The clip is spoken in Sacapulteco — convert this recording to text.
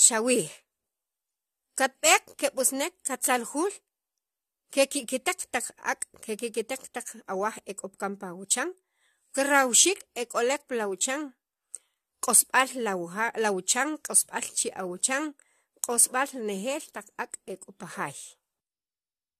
chawiij katb'eek keb'usnek katzaljul kekikitek taq ak' kekikitek taq awaj ek'o kan pa awuchan ki rawxik ek'olek pi lawchan q'osb'al lawuja lawuchan k'osb'al chi' awuchan q'osb'al nejel taq ak' ek'o pa jaay.